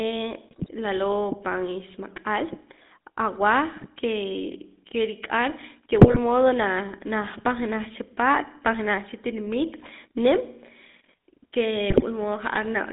laloo' pan iximak'al awah ke kerik'ar ke wul modo nah najaa pan jenaj cha paat pan jenaj cha tinimit nim ke wul mood ja'ar na